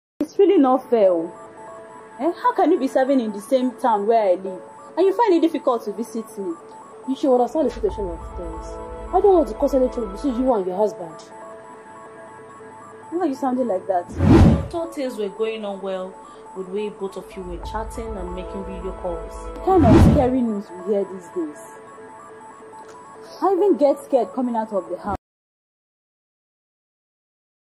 It's really not fair. Oh. Eh? How can you be serving in the same town where I live? And you find it difficult to visit me. You should understand the situation of things. I don't want to cause any trouble between you and your husband. Why are you sounding like that? Though things were going on well, with way both of you were chatting and making video calls. What kind of scary news we hear these days. I even get scared coming out of the house.